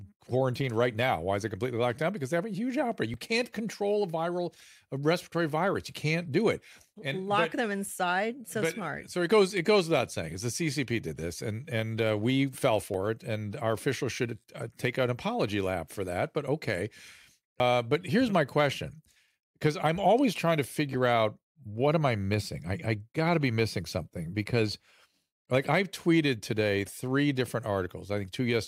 quarantined right now? Why is it completely locked down? Because they have a huge outbreak. You can't control a viral, a respiratory virus. You can't do it. And lock but, them inside. So but, smart. So it goes. It goes without saying. It's the CCP did this, and and uh, we fell for it. And our officials should uh, take an apology lap for that. But okay. Uh, but here's my question, because I'm always trying to figure out what am I missing. I, I got to be missing something because like I've tweeted today three different articles. I think two yesterday